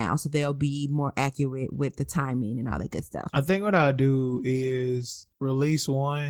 now. So they'll be more accurate with the timing and all that good stuff. I think what I'll do is release one